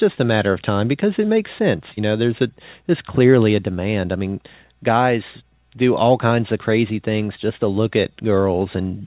just a matter of time because it makes sense. You know, there's a there's clearly a demand. I mean, guys do all kinds of crazy things just to look at girls and